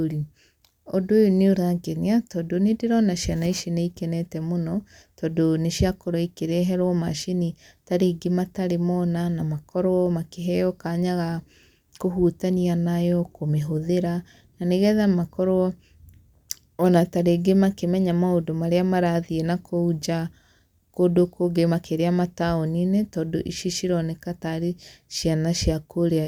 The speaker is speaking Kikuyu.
Ũndũ ũyũ nĩ ũrangenia tondũ nĩ ndĩrona ciana ici nĩ ikenete mũno tondũ nĩ ciakorwo ikĩreherwo macini ta rĩngĩ matarĩ mona na makorwo makĩheo kanya ga kũhutania nayo, kũmĩhũthĩra na nĩgetha makorwo ona ta rĩngĩ makĩmenya maũndũ marĩa marathiĩ nakũu nja kũndũ kũngĩ makĩria mataũni-inĩ, tondũ ici cironeka tarĩ ciana cia kũrĩa